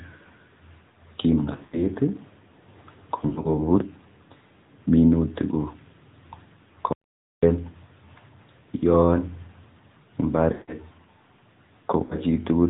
kimnotet konyokobut minutik kuk kobaten yon mbaret Kobo chitugul